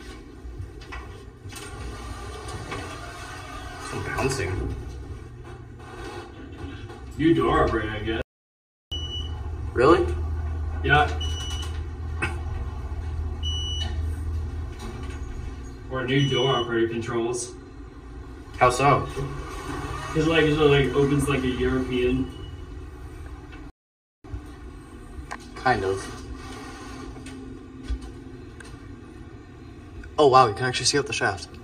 on New door braid, I guess. Really? Yeah. or new door operator controls. How so? Because like it like opens like a European. Kind of. Oh wow, you can actually see up the shaft